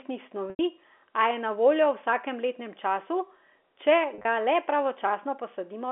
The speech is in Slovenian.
koristnih snovi, a je na voljo v vsakem letnem času, če ga le pravočasno posadimo